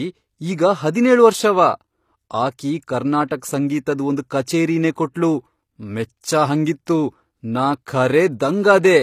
ಈಗ ಹದಿನೇಳ್ ವರ್ಷವ, ಆಕಿ ಕರ್ನಾಟಕ್ ಸಂಗೀತದ್ ಒಂದ್ ಕಚೇರಿನೇ ಕೊಟ್ಲು ಮೆಚ್ಚಹಂಗಿತ್ತು ನಾ ಖರೇ ದಂಗಾದೆ.